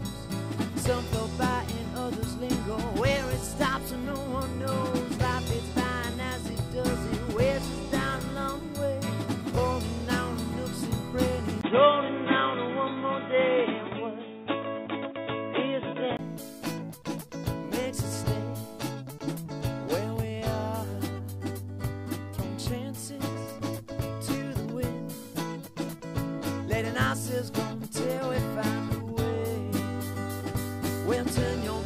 Some fell by and others linger. Myself's gonna tell if I know way. Well, turn your